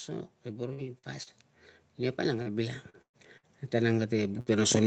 so kate boro i fast, nia pa nang kate bilangang na tan ang, na tan ang kate buk ti kana so nina